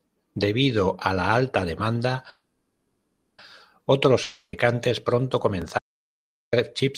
Debido a la alta demanda, otros fabricantes pronto comenzaron ofrecer chips